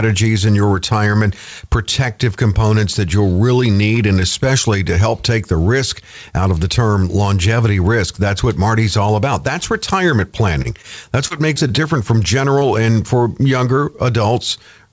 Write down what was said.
strategies in your retirement, protective components that you'll really need, and especially to help take the risk out of the term longevity risk. That's what Marty's all about. That's retirement planning. That's what makes it different from general and for younger adults